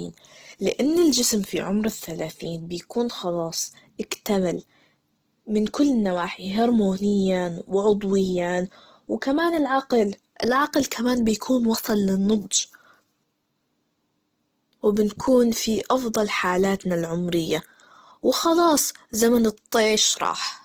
لأن الجسم في عمر الثلاثين بيكون خلاص إكتمل, من كل النواحي, هرمونياً, وعضوياً, وكمان العقل, العقل كمان بيكون وصل للنضج, وبنكون في أفضل حالاتنا العمرية, وخلاص زمن الطيش راح.